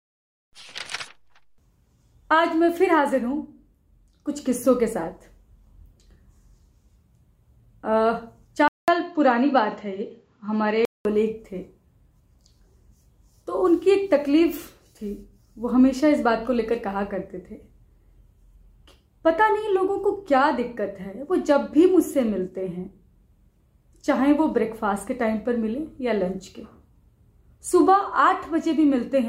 आज मैं फिर हाजिर हूं कुछ किस्सों के साथ आ, चार साल पुरानी बात है हमारे कोलीग थे तो उनकी एक तकलीफ थी वो हमेशा इस बात को लेकर कहा करते थे पता नहीं लोगों को क्या दिक्कत है वो जब भी मुझसे मिलते हैं चाहे वो ब्रेकफास्ट के टाइम पर मिले या लंच के सुबह आठ बजे भी मिलते